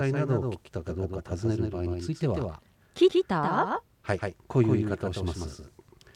菜などを切ったかどうか尋ねる場合については切ったはいこういう言い方をします